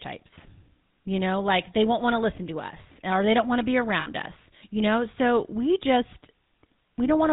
stereotypes. You know, like they won't want to listen to us or they don't want to be around us, you know? So we just we don't want to